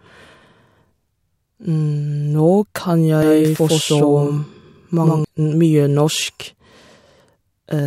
Nå kan jeg forstå mang mye norsk